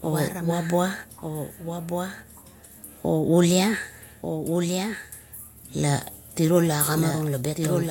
varama ovabua oulia, tiro